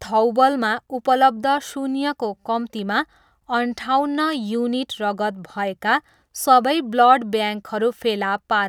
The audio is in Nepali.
थौबलमा उपलब्ध शून्यको कम्तीमा अन्ठाउन्न युनिट रगत भएका सबै ब्लड ब्याङ्कहरू फेला